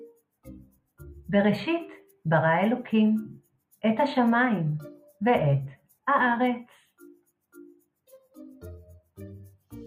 בראשית ברא אלוקים את השמיים ואת הארץ.